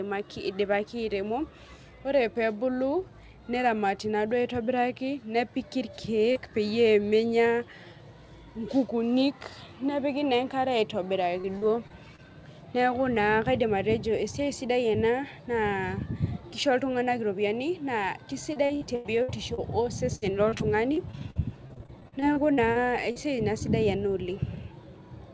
idipaki airemo ore pebulu neramati na aitobiraki nepiki irkiek pemenya nkukunik nepiki enkare aitobiraki esiai sidai ena na kisho ltunganak iropiyiani na kesidai tebiotisho oltungani neaku na esiai sidai oleng.